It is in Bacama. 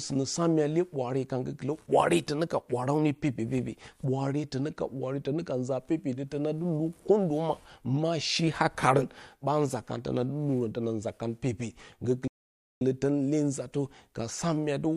sana sa mya le ɓwaare kan gokɨlə ɓwaare tonə ka ɓwaaraun pepepepe ɓwaare tonəka ɓwaa tonə ka nza pepetə tona mwo kondə ma ma shi hakarə ɓa mə karən tona dɨ lurə tona nza kan pepe gokɨ lə ton le nzatə ka sa mua du